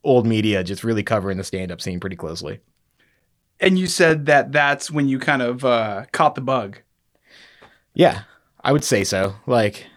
old media just really covering the stand-up scene pretty closely. And you said that that's when you kind of uh, caught the bug. Yeah, I would say so. Like